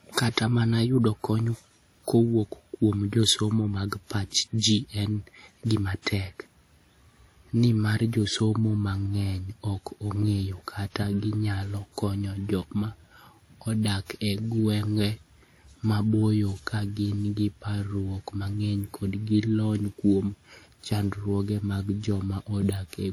Kata mana yudo kony kowuok kuom josomo mag pach ji en gima tek, nimar josomo mang'eny ok ong'eyo kaka ginyalo konyo joma odak e gwenge maboyo ka gin gi parruok mang'eny kendo gi lony kuom chandruoge ma joma odak e